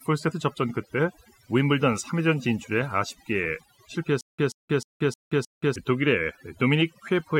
풀세트 접전 그때 윈블던 3회전 진출에 아쉽게 실패했습니다. 독일의 도미닉 쾌포에